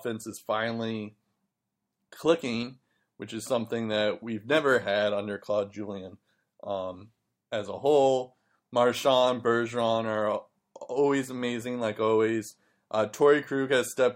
offense is finally clicking, which is something that we've never had under Claude Julien. Um, as a whole, Marchand Bergeron are always amazing, like always. Uh, Torrey Krug has stepped